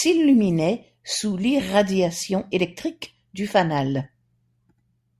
s’illuminait sous l’irradiation électrique du fanal.